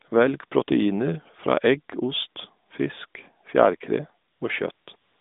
Velg proteiner fra egg, ost , fisk , fjærkre og kjøtt.